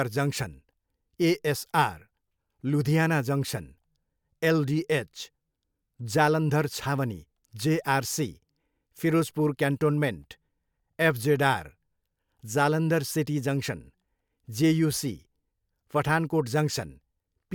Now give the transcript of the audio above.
junction, ASR, Ludhiana junction, LDH, Jalandhar छावनी, JRC, Firozpur cantonment, FZR, Jalandhar city junction, JUC, Pathankot junction,